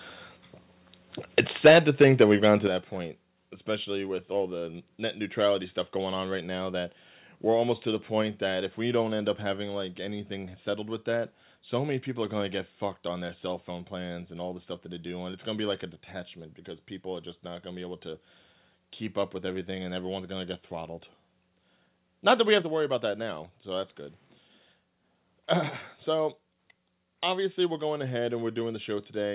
it's sad to think that we've gone to that point especially with all the net neutrality stuff going on right now, that we're almost to the point that if we don't end up having like anything settled with that, so many people are gonna get fucked on their cell phone plans and all the stuff that they do, and it's gonna be like a detachment because people are just not gonna be able to keep up with everything, and everyone's gonna get throttled. Not that we have to worry about that now, so that's good. Uh, so obviously we're going ahead and we're doing the show today